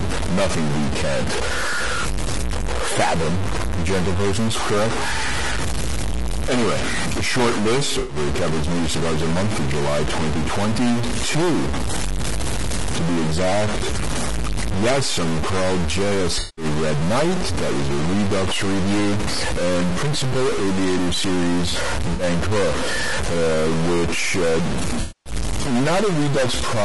nothing we can't fathom, gentle persons, correct? Anyway, short list over at Kaplowitz Media Cigars in a Month for July 2022. To be exact, yes, some Carl JSK Red Knight. That was a Redux review. And Principle Aviator Series Vancouver, uh, which uh, not a Redux